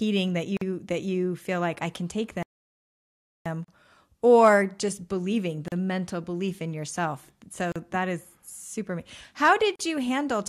competing that you that you feel like I can take them or just believing the mental belief in yourself. So that is super How did you handle